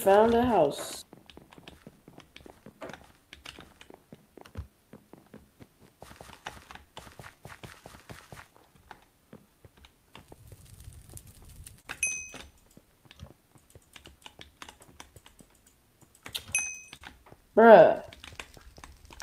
found a house. Bruh.